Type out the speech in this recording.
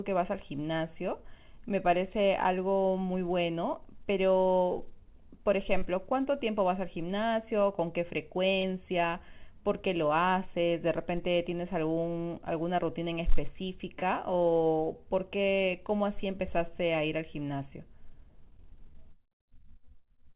que vas al gimnasio me parece algo muy bueno, pero por ejemplo, ¿cuánto tiempo vas al gimnasio? ¿Con qué frecuencia? ¿Por qué lo haces? ¿De repente tienes algún, alguna rutina en específica? ¿O por qué, cómo así empezaste a ir al gimnasio?